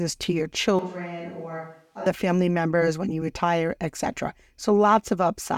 to your children or other family members when you retire, etc. So lots of upside.